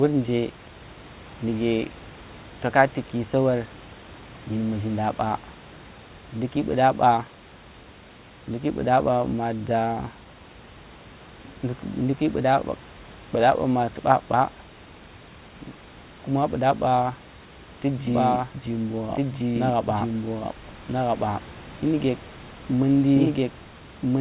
to ka ki tuk sawar yin muzhin da ɓa ndukki bu da ɓa ma da ndukki bu da ɓa ma suba ɓa kuma bu da ɓa tu jee jimbo nu gha ɓa yin ike mundi yin ike